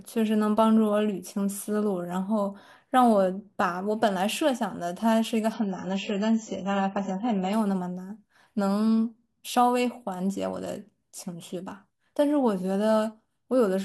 确实能帮助我捋清思路，然后让我把我本来设想的它是一个很难的事，但写下来发现它也没有那么难，能稍微缓解我的情绪吧。但是我觉得。我有的时